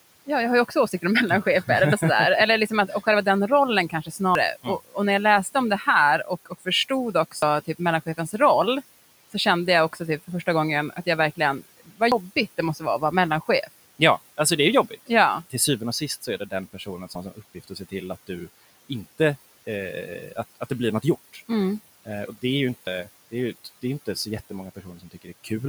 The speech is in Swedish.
ja, jag har ju också åsikter om mellanchefer eller sådär. eller liksom att, och själva den rollen kanske snarare. Mm. Och, och, när jag läste om det här och, och förstod också typ mellanchefens roll, så kände jag också typ för första gången att jag verkligen, vad jobbigt det måste vara att vara mellanchef. Ja, alltså det är jobbigt. Ja. Till syvende och sist så är det den personen som har som uppgift att se till att du inte Eh, att, att det blir något gjort. Mm. Eh, och det är ju inte, det är, det är inte så jättemånga personer som tycker det är kul